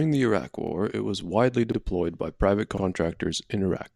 the Iraq War, it was widely deployed by private security contractors in Iraq.